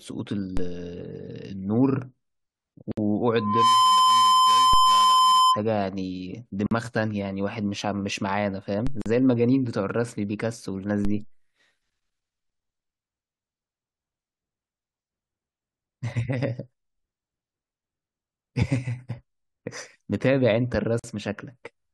سقوط ال- النور ووقوع الظل هيبقى عامل ازاي لا لا دي محتاجة يعني دماغ تانية يعني واحد مش عم مش معانا فاهم زي المجانين بتوع الرسم بيكاسو والناس دي متابع انت الرسم شكلك